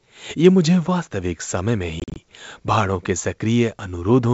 ये मुझे वास्तविक समय में ही भाड़ों के सक्रिय अनुरोधों